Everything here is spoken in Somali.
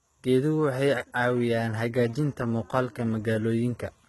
Geeduhu waxay caawiyaan hagaajinta muuqaalka magaalooyinka.